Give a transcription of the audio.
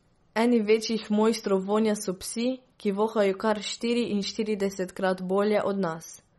Eni večjih mojstrov vonja so psi, ki vohajo kar štiriinštiridesetkrat bolje od nas.